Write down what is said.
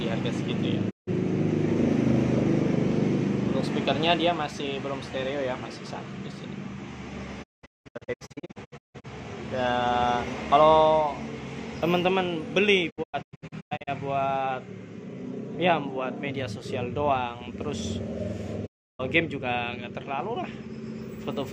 di harga segitu ya speakernya dia masih belum stereo ya masih satu di sini udah Type-C dan kalau teman-teman beli buat kayak buat ya buat media sosial doang terus uh, game juga nggak terlalu lah